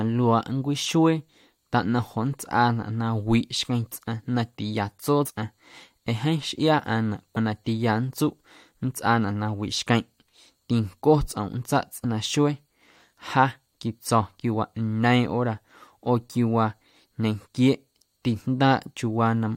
luaaꞌ nncwixuee taꞌnaⁿ joꞌ nntsꞌaanaꞌ na wiꞌ xqueⁿ tsꞌaⁿ na tiya tsoo tsꞌaⁿ ee jeeⁿ xꞌiaa ꞌaaⁿnaꞌ na tiya nntsuꞌ nntsꞌaanaꞌ na wiꞌ xqueⁿꞌ, tinco tsꞌomꞌ nntsaꞌ tsꞌiaaⁿ naxuee. Ja quitso quiawaa ñeeⁿ hora oo quiawaa ñenquieeꞌ tijndaaꞌ chiuuwa na